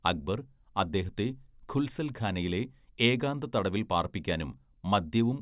അക്ബർ അദ്ദേഹത്തെ ഘുസൽഖാനയിൽ ഏകാന്തതടവിൽ പാർപ്പിക്കാനും മദ്യവും